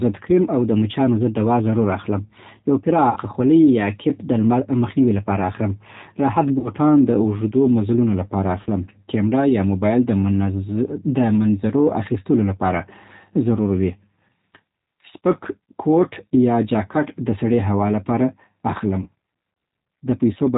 ضد کریم او د مچانو ضد دوا ضرور اخلم. یو پراخ خولۍ یا کیپ د لمر مخنیوي لپاره اخلم. راحت بوټان د اوږدو مزلونو لپاره اخلم. کیمره یا موبایل د منظرو اخیستلو لپاره ضرور وي. سپک کوټ یا جاکټ د سړې هوا لپاره هم اخلم. د پیسو